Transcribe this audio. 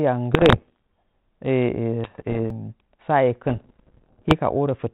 hiya nggɨrə sa'ekɨn hɨi ka orə fɨtə,